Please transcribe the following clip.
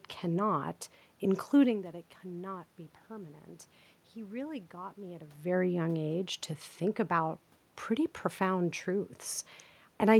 cannot including that it cannot be permanent he really got me at a very young age to think about pretty profound truths and I